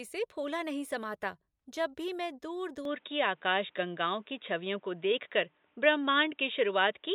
से फूला नहीं समाता जब भी मैं दूर दूर की आकाशगंगाओं की छवियों को देखकर ब्रह्मांड की शुरुआत की